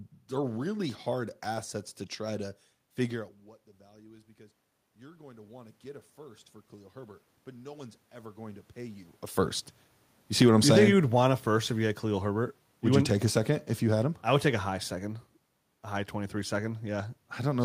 they're really hard assets to try to figure out what the value is because you're going to want to get a first for Khalil Herbert, but no one's ever going to pay you a first. You see what I'm you saying? you would want a first if you had Khalil Herbert? Would you, take a second if you had him? I would take a high second, a high twenty three second. Yeah, I don't know